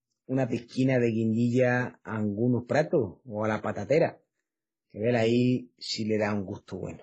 una pisquina de guindilla a angunus pratus o ala patatera, que velaí si le da un gustu güenu.